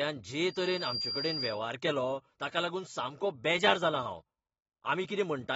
जे तरेन आमचेकडेन वेव्हार केलो ताका लागून सामकों बेजार जालां हांव. आमी कितें म्हणटाले